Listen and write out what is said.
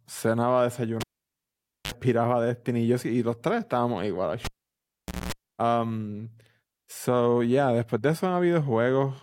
cenaba, desayunaba, respiraba Destiny y, los tres estábamos igual, actually. Um, so, yeah, después de eso han habido juegos